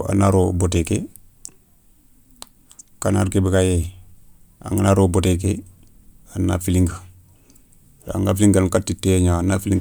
a na ro botté ké, canard ké bé gayé, angana ro botté ké a na filinka, anga filinkana katta téyé gna ana filinkana